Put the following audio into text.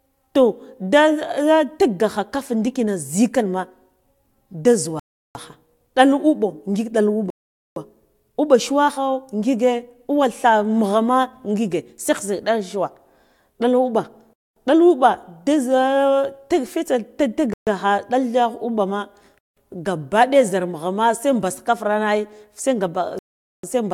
toh da da tig gakha kaf dikina zhik kin ma da zhuwakha ɗal ɓuɓo ngik ɗal mɓuɓo mɓuba shuwagho ngige mɓuɓo ɗha mughama ngige sishgshigh ɗal shuwa ɗal mɓuɓa da mɓuɓa dal mɓuɓa da zha tik fitse ta tiggaha ɗal da ghuɓama gabba daja zhar mugha ma se bar bas kafe rana ai se gaba se